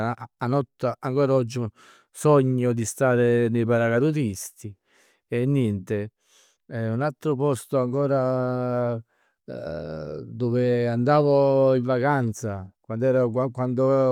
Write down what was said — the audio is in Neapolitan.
'A notte ancor, ancor oggi sogno di stare nei paracadutisti. E niente. Un altro posto ancora dove andavo in vacanza quando ero, quan quan quando ero,